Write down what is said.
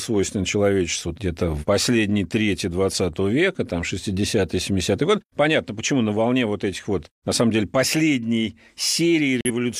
свойственен человечеству где-то в последней трети 20 века, там 60-е, 70-е годы, понятно, почему на волне вот этих вот, на самом деле, последней серии